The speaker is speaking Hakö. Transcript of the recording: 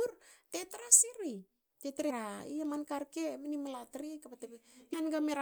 te tra siri bte trera aman ka rke mni mala tri kba te hange mera